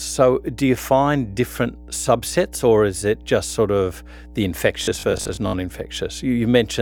so do you find different subsets, or is it just sort of the infectious versus non-infectious? You, you mentioned